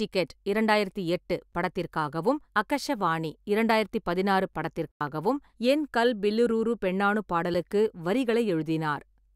Ticket இரண்டாயிரத்து எட்டு படத்திற்காகவும், அக்கஷவாணி இரண்டாயிரத்து பதினாறு படத்திற்காகவும் "என் கல்பில்லுலூரு பெண்ணானு" பாடலுக்கு வரிகளை எழுதினார்.